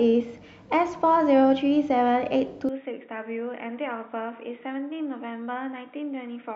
is S four zero three seven eight two six W and date of birth is seventeen November nineteen twenty